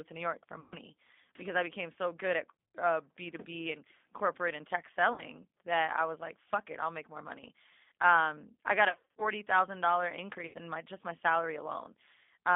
moved to New York for money, because I became so good at uh, B2B and corporate and tech selling that I was like, fuck it, I'll make more money. Um, I got a forty thousand dollar increase in my just my salary alone